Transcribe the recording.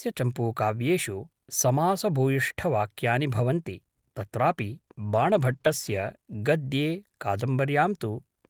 चम्पूकाव्येषु समासभूयिष्ठवाक्यानि भवन्ति तत्रापि बाणभट्टस्य गद्ये कादम्बर्यां तु